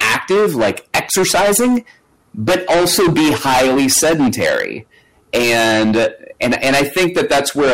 active, like exercising, but also be highly sedentary. And and and I think that that's where a